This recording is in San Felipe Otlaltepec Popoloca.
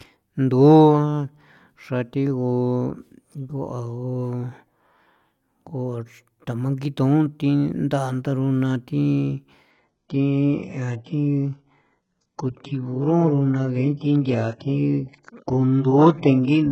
ndu jan xra thigu ngua ngua tjamangitoon thi ndandaro na thi thi yaa thi nguthiguron ronda ngee thi nthia thi ku nduu tengi